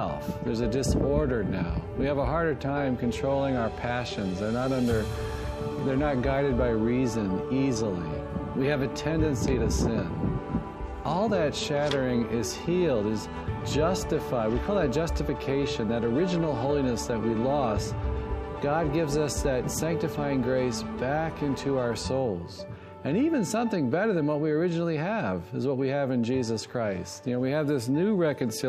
there's a disorder now. We have a harder time controlling our passions. They're not under, they're not guided by reason easily. We have a tendency to sin all that shattering is healed, is justified. We call that justification, that original holiness that we lost. God gives us that sanctifying grace back into our souls. And even something better than what we originally have is what we have in Jesus Christ. You know, we have this new